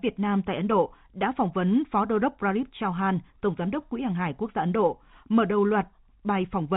Việt Nam tại Ấn Độ đã phỏng vấn Phó Đô đốc Pradip Chauhan, Tổng Giám đốc Quỹ Hàng hải Quốc gia Ấn Độ, mở đầu loạt bài phỏng